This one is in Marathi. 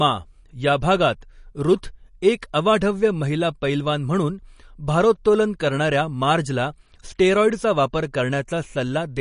मा' या भागात रुथ एक अवाढव्य महिला पैलवान म्हणून, भारोत्तोलन करणाऱ्या मार्जला स्टेरॉईडचा वापर करण्याचा सल्ला